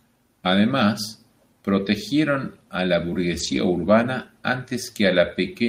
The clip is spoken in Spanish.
Además protegieron a la burguesía urbana antes que a la pequeña